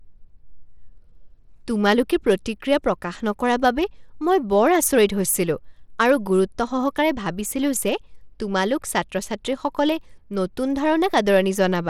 তোমালোকে প্ৰতিক্ৰিয়া প্ৰকাশ নকৰা বাবে মই বৰ আচৰিত হৈছিলো আৰু গুৰুত্বসহকাৰে ভাবিছিলো যে তোমালোক ছাত্ৰ ছাত্ৰীসকলে নতুন ধাৰণাক আদৰণি জনাবা।